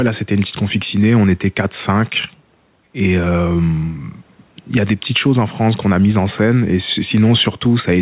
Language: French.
c'était une petite confixinée On était 4-5. Et il euh, y a des petites choses en France qu'on a mises en scène. Et sinon, surtout, ça a